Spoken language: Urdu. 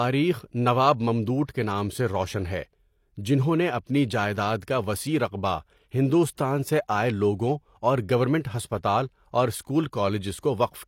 تاریخ نواب ممدوٹ کے نام سے روشن ہے جنہوں نے اپنی جاٸیداد کا وسیع رقبہ ہندوستان سے آٸے لوگوں اور گورنمنٹ ہسپتال اور سکول، کالجز کو وقف